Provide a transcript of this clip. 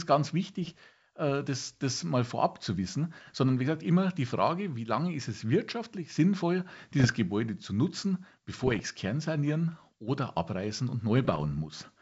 ganz wichtig, äh, das, das mal vorab zu wissen, sondern wie gesagt, immer die Frage, wie lange ist es wirtschaftlich sinnvoll, dieses Gebäude zu nutzen, bevor ich es kernsanieren oder abreißen und neu bauen muss.